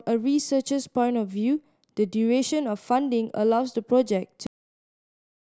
a researcher's point of view the duration of funding allows the project to